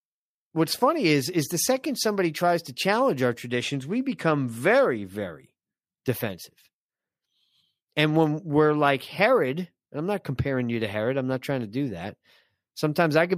what's funny is is the second somebody tries to challenge our traditions, we become very very defensive. And when we're like Herod and I'm not comparing you to Herod. I'm not trying to do that. Sometimes I could